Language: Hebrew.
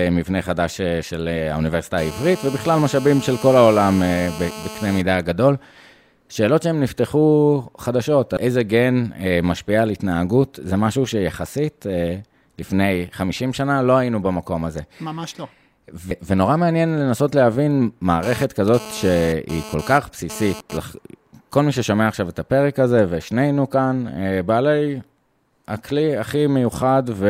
אה, מבנה חדש של האוניברסיטה העברית, ובכלל משאבים של כל העולם בקנה מידה הגדול. שאלות שהן נפתחו חדשות איזה גן משפיע על התנהגות, זה משהו שיחסית לפני 50 שנה לא היינו במקום הזה. ממש לא. ו, ונורא מעניין לנסות להבין מערכת כזאת שהיא כל כך בסיסית. לח... כל מי ששומע עכשיו את הפרק הזה, ושנינו כאן, אה, בעלי הכלי הכי מיוחד